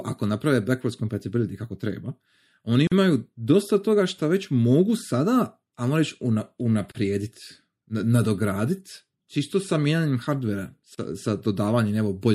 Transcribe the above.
ako naprave backwards compatibility kako treba, oni imaju dosta toga što već mogu sada, a reći, unaprijediti, nadograditi, čisto sa mijenjanjem hardvera, sa, sa dodavanjem evo, bolje